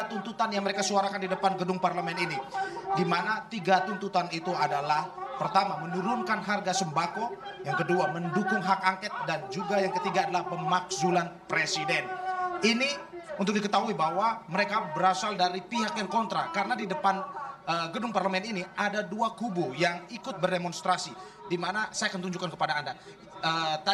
tuntutan yang mereka suarakan di depan gedung parlemen ini. Di mana tiga tuntutan itu adalah Pertama, menurunkan harga sembako. Yang kedua, mendukung hak angket. Dan juga yang ketiga adalah pemakzulan presiden. Ini untuk diketahui bahwa mereka berasal dari pihak yang kontra. Karena di depan uh, gedung parlemen ini ada dua kubu yang ikut berdemonstrasi di mana saya akan tunjukkan kepada Anda. Uh, tadi